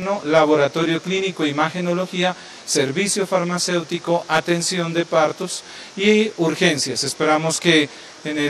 laboratorio clínico, imagenología, servicio farmacéutico, atención de partos y urgencias. Esperamos que en el